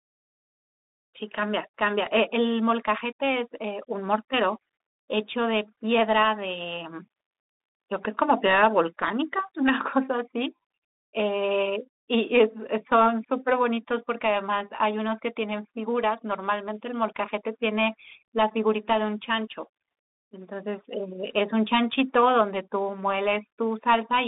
Sí, cambia, cambia. Eh, el molcajete es eh, un mortero hecho de piedra de, creo que es como piedra volcánica, una cosa así Eh, y y es- son súper bonitos porque además hay unos que tienen figuras. Normalmente el molcajete tiene la figurita de un chancho. Entonces eh, es un chanchito donde tú mueles tu salsa y